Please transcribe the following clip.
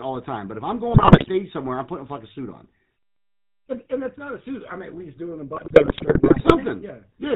all the time. But if I'm going on a stage somewhere, I'm putting a fucking suit on. If, and if not a suit, I'm at least doing a button-down shirt and something. Pants. Yeah, yeah,